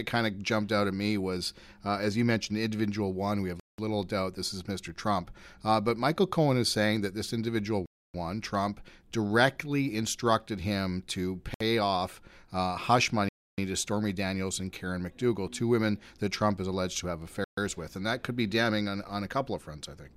kind of jumped out at me was, uh, as you mentioned, individual one. We have little doubt this is Mr. Trump. Uh, but Michael Cohen is saying that this individual one, Trump, directly instructed him to pay off uh, hush money to Stormy Daniels and Karen McDougal, two women that Trump is alleged to have affairs with. And that could be damning on, on a couple of fronts, I think.